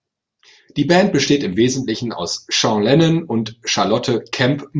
Die Band besteht im Wesentlichen aus Sean Lennon und Charlotte Kemp